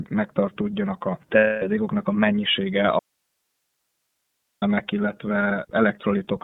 megtartódjanak a testfolyadékoknak a mennyisége, a nyomelemek, illetve elektrolitoknak